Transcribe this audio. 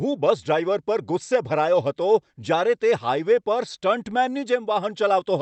હું bus driver પર ગુસ્સે ભરાયો હતો જ્યારે તે હાઈવે પર સ્ટંટમેનની જેમ વાહન ચલાવતો